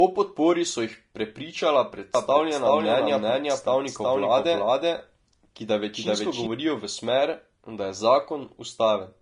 O podpori so jih prepričala predstavljena mnenja predstavnikov vlade, ki da večinsko govorijo v smer, da je zakon ustaven.